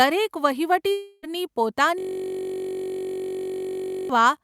દરેક વહીવટી સ્તરની પોતાની અથવા